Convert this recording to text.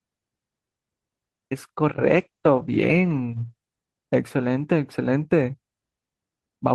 Es correcto, bien. Excelente, excelente.